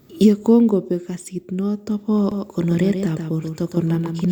Ye kongo bek kasit noton bo konoret ab borto konam